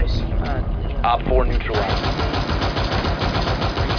Nice. Op four neutralized.